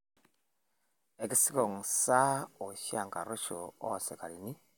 Ekisikong' saa oshi enkarusho oo sikarini